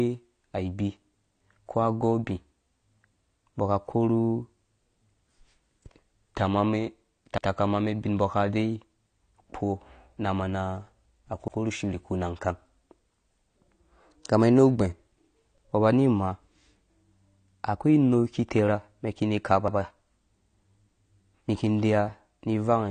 abi uko agɔu ubĩ, mbɔ aka korhu tamame utaka mame ubin mbɔ aki ideã ikpo na akurhu ushiri ukpu na kang. ukama inei ugbɛ̃ umbɔ aba ani imaa, akoi inei iki iterha umɛn iki ini ikapa mum iki indeyuwa ni ivan nga